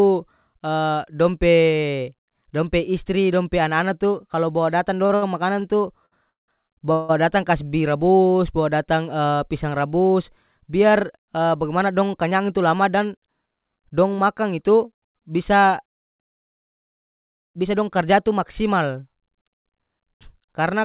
dong pe- dong pe istri dong pe ana-ana tu kalo bawa datang dorang makanan tu bawa datang kasbi rabus bawa datang pisang rabus biar bagimana dong kanyang itu lama dan dong makang itu bisa- bisa dong karja tu maksimal karena